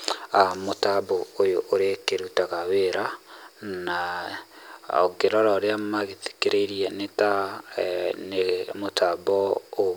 mũtambo ũyũ ũrĩkĩrutaga wĩra na ũkĩrora ũria magĩthikĩrĩirie nĩ ta nĩ mũtambo